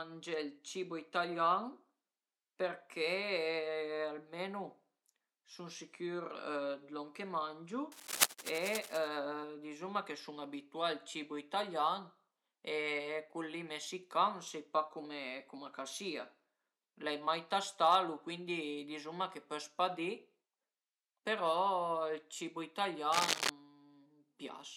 mangé ël cibo italian perché almenu sun sicür d'lon che mangiu e dizuma che sun abituà al cibo italian e cul li messican sai pa cume cuma ch'a sia, l'ai mai tastalu cuindi dizuma che pös pa di però ël cibo italian a m'pias